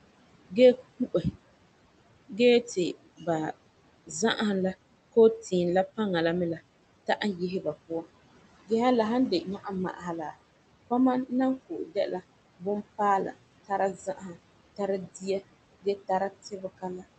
gee ku'ɛ gee ti ba za'ahum la koo tiim la me la ta'am yese ba puan gee la han de nyaga ma'asa la bama na ko de la bunpaala tara za'ahum, tara dia gee tara tɛbega la za'a.